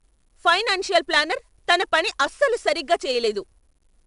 Financial planner తన పని అస్సలు సరిగ్గా చేయలేదు.